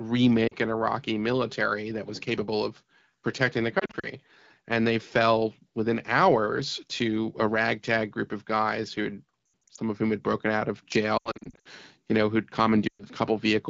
remake an Iraqi military that was capable of protecting the country. And they fell within hours to a ragtag group of guys who, had, some of whom had broken out of jail and you know, who'd commandeered a couple vehicles